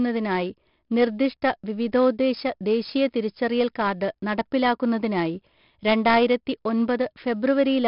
നിർദ്ദിഷ്ട വിവിധോദ്ദേശ ദേശീയ തിരിച്ചറിയൽ കാർഡ് നടപ്പിലാക്കുന്നതിനായി രണ്ടായിരത്തി ഒന്‍പത് ഫെബ്രുവരിയിലാണ്